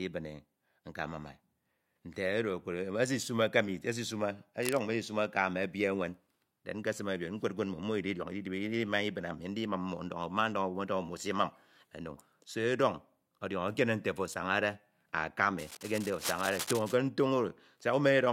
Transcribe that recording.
ndibine e nkọmum nte edo okud esisumo ke ebi mwen edọñ nñi esisume aka mme ebu ewen den nkesu ebi oro nkud mmo idibine ndid ọñ owu amum ono iñn so edọñ ọdiọñọ siak ekere nte ofo tono ke ntoño oro siak umen edọñ